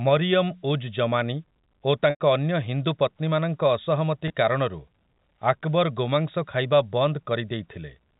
ମରିୟମ୍ ଉଜ୍ ଜମାନି ଓ ତାଙ୍କ ଅନ୍ୟ ହିନ୍ଦୁ ପତ୍ନୀ ମାନଙ୍କ ଅସହମତି କାରଣରୁ ଆକ୍‌ବର୍ ଗୋମାଂସ ଖାଇବା ବନ୍ଦ କରିଦେଇଥିଲେ